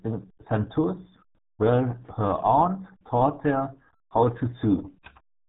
in Santurce where her aunt taught her how to sew.